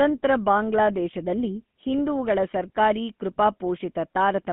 ಸ್ವತಂತ್ರ ಬಾಂಗ್ಲಾದೇಶದಲ್ಲಿ, ಹಿಂದೂಗಳ ಸರ್ಕಾರೀ-ಕೃಪಾಪೋಷಿತ ತಾರತಮ್ಯವು